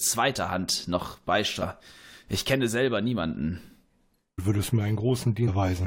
zweiter Hand noch beisteuern Aber ich kenne selber niemanden. würdest du mir einen großen Dienst erweisen.